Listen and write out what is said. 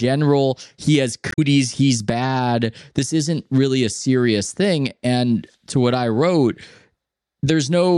general, he has cooties, he's bad. This isn't really a serious thing. And to what I wrote, there's no